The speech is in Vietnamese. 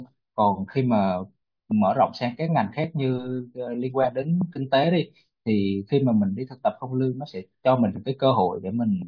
còn khi mà mở rộng sang các ngành khác như ờ, liên quan đến kinh tế đi thì khi mà mình đi thực tập không lương nó sẽ cho mình cái cơ hội để mình